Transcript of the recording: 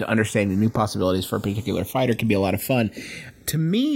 to understanding new possibilities for a particular fighter can be a lot of fun. To me,